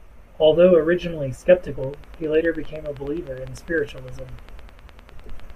Although originally skeptical, he later became a believer in spiritualism.